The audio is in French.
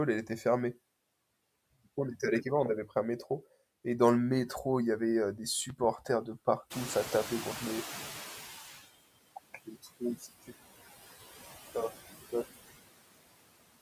elle était fermée. On était allé quelque on avait pris un métro. Et dans le métro, il y avait euh, des supporters de partout, ça tapait contre les, les trucs. C'était c'était un truc de dingue.